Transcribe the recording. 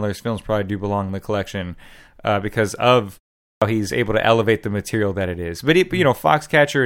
Miller's films probably do belong in the collection uh, because of how he's able to elevate the material that it is. But you know, Foxcatcher